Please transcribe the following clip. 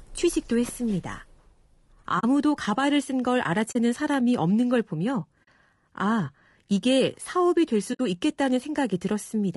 취직도 했습니다. 아무도 가발을 쓴 걸 알아채는 사람이 없는 걸 보며 아, 이게 사업이 될 수도 있겠다는 생각이 들었습니다.